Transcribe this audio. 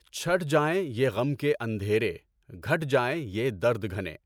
چَھٹ جائیں یہ غم کے اندھیرے گھٹ جائیں یہ درد گھنے